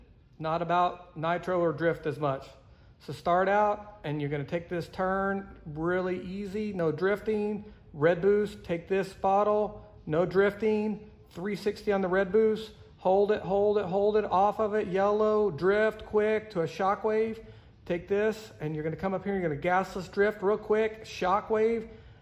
not about nitro or drift as much. So start out and you're gonna take this turn really easy, no drifting. Red boost, take this bottle, no drifting. 360 on the red boost, hold it, hold it, hold it, off of it, yellow, drift quick to a shockwave. Take this and you're gonna come up here, you're gonna gasless drift real quick, shockwave,